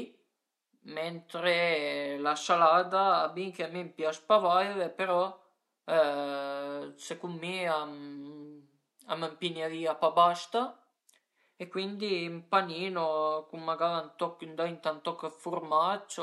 mentre la salada va bin che a mi a m'pias pa vaire, però secund mi a m'ëmpinerìa pa basta e cuindi ün panino cun magara ëndrinta ün toch dë furmarc